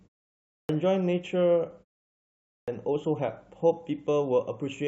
enjoy nature and also help hope people were appreciate